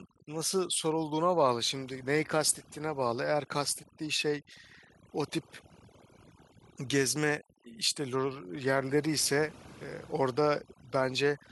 nasıl sorulduğuna bağlı şimdi. Neyi kastettiğine bağlı. Eğer kastettiği şey O tip gezme işte lor- yerleri ise e, orada bence